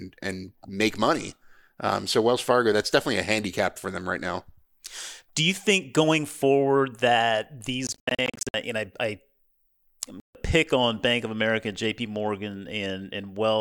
and make money. Um, so Wells Fargo, that's definitely a handicap for them right now. Do you think going forward that these banks and I, and I, I I'm to pick on Bank of America, J.P. Morgan, and and